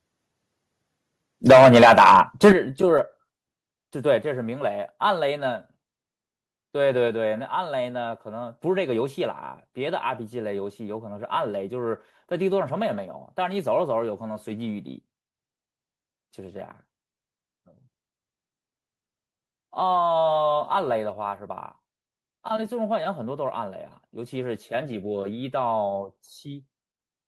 然后你俩打，这是就是，就对，这是明雷，暗雷呢？对对对，那暗雷呢，可能不是这个游戏了啊，别的 RPG 类游戏有可能是暗雷，就是在地图上什么也没有，但是你走着走着有可能随机遇敌，就是这样。哦、暗雷的话是吧？暗雷最终幻想很多都是暗雷啊，尤其是前几部一到七，